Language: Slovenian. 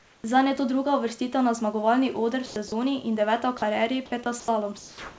Zanj je to druga uvrstitev na zmagovalni oder v sezoni in deveta v karieri, peta slalomska.